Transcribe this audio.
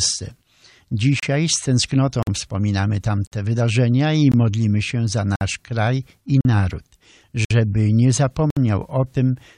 Polsce. Dzisiaj z tęsknotą wspominamy tamte wydarzenia i modlimy się za nasz kraj i naród, żeby nie zapomniał o tym,